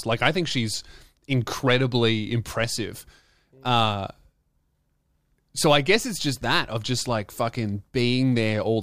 Like I think she's incredibly impressive. Uh, so I guess it's just that of just like fucking being there all